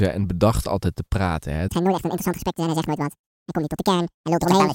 en bedacht altijd te praten. Hè. Het schijnt nooit echt een interessant gesprek te zijn. Hij zegt nooit wat. Hij komt niet tot de kern. Hij lult eromheen. Ik heb wel eens